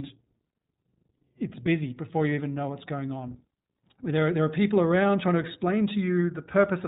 it's busy before you even know what's going on. There are, there are people around trying to explain to you the purpose of